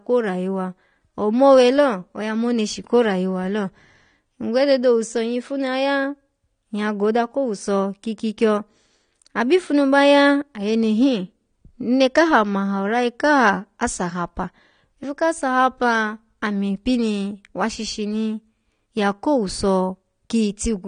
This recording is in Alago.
ko rayuwa. Omowe lo oya moneshi ko rayuwa lo ngwede do owuso nyyifu nu ya ya nyya goda ko owuso kikyikyo abifu nu ba ya ayene him ene kaha maha orayi ka ase ahapa ifu kase ahapa, ami pini wa shishini ya ko owuso kiyi tigwu